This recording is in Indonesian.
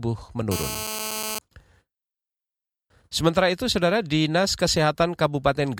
tubuh menurun. Sementara itu, saudara, Dinas Kesehatan Kabupaten